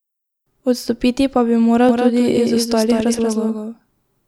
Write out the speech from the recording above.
Odstopiti pa bi moral tudi iz ostalih razlogov.